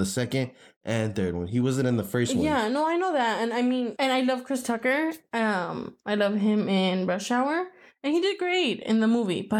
second and third one. He wasn't in the first one. Yeah, no, I know that, and I mean, and I love Chris Tucker. Um, I love him in Rush Hour, and he did great in the movie, but.